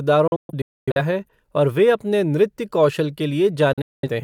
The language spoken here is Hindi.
किरदारों को निभाया है और वे अपने नृत्य कौशल के लिए जाने जाते